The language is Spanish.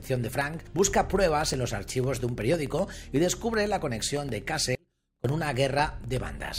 de Frank, busca pruebas en los archivos de un periódico y descubre la conexión de Castle con una guerra de bandas.